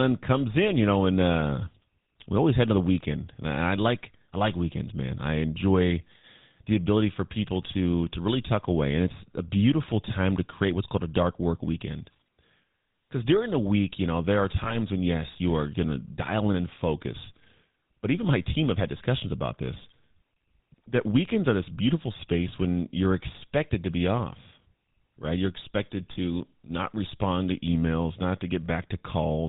comes in, you know, and uh, we always had another weekend. And I, I like I like weekends, man. I enjoy the ability for people to to really tuck away, and it's a beautiful time to create what's called a dark work weekend. Because during the week, you know, there are times when yes, you are gonna dial in and focus. But even my team have had discussions about this. That weekends are this beautiful space when you're expected to be off right? You're expected to not respond to emails, not to get back to calls